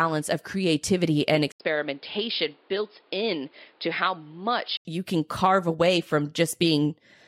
balance of creativity and experimentation built in to how much you can carve away from just being